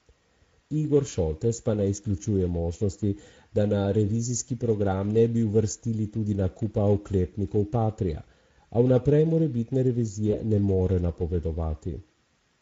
Igor Šoltes pa ne izključuje možnosti, da na revizijski program ne bi uvrstili tudi nakupa oklepnikov patria, a vnaprej morebitne revizije ne more napovedovati.